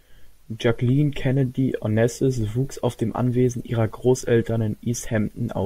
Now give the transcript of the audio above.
Jacqueline Kennedy Onassis wuchs auf dem Anwesen ihrer Großeltern in East Hampton